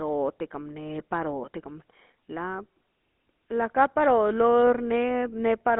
nimarote ne parote la la ka paro torne ner